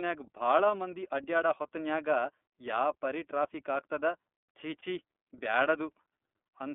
ಭಾಳ ಮಂದಿ ಅಡ್ಯಾಡ ಹೊತ್ತನ್ಯಾಗ ಯಾಪರಿ ಟ್ರಾಫಿಕ್ ಆಗ್ತದ ಛೀ, ಛೀ, ಬ್ಯಾಡದು.